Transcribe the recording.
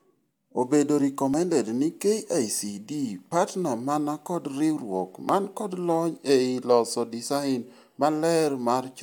Obedo recommended ni KICD partner man kod riuruok man kod lony' ei loso design maler mar